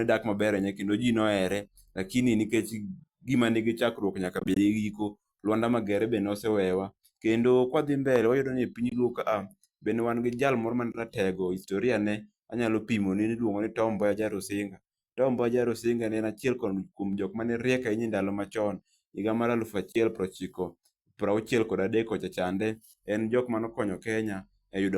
dak maber ahinya kendo ji ne ohere, lakini nikech gima nigi chakruok nyaka bed gi giko, Lwanda Magere be nosewewa. Kendo kwadhi mbele wayudo ni e piny luo kaa be ne wan gi jal moro mane ratego, historia ne anyalo pimo, ne iluonge ni Tom Mboya Jarusinga. Tom Mboya Jarusinga ne en achiel kuom jok mane riek ahinya e ndalo machon, higa mar aluf achiel piero chik, prauchiel kod adek kocha chande. En jok mane okonya Kenya e yudo